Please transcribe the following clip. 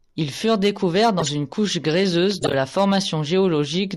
Ils furent découverts dans une couche gréseuse de la formation géologique